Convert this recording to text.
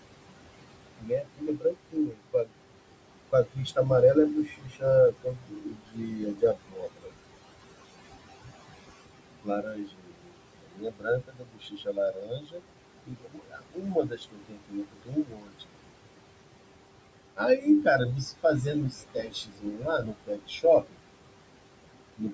Minha filha é branquinha, com a, com a crista amarela e a bochecha cor de, de, de abóbora. Laranjinha, isso. A minha é branca da bochecha é laranja. E uma das que eu tenho aqui, né? Que eu tenho um monte aqui. Aí, cara, você fazendo esse testezinho lá no pet shopping, no